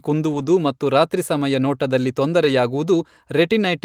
ಕುಂದುವುದು ಮತ್ತು ರಾತ್ರಿಸಮಯ ನೋಟದಲ್ಲಿ ತೊಂದರೆಯಾಗುವುದು ರೆಟಿನೈಟಿಸ್